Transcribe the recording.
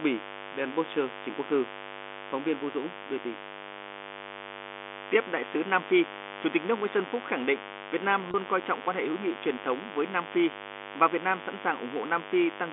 Bỉ Dan Butcher Trình Quốc Thư. Phóng viên Vũ Dũng đưa tin. Tiếp đại sứ Nam Phi, Chủ tịch nước Nguyễn Xuân Phúc khẳng định Việt Nam luôn coi trọng quan hệ hữu nghị truyền thống với Nam Phi và Việt Nam sẵn sàng ủng hộ Nam Phi tăng